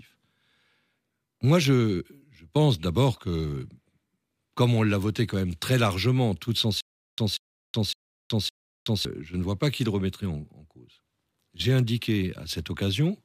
Moi, je, pense d'abord que, comme on l'a voté quand même très largement, toute sensibilité je ne vois pas qui le remettrait en cause. J'ai indiqué à cette occasion